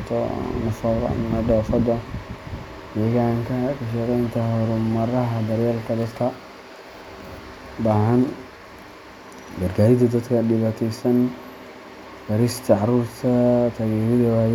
qaato nadaafadda deegaanka, ka shaqeynta xarumaha daryeelka dadka baahan, gargaaridda dadka dhibaateysan, barista carruurta, taageeridda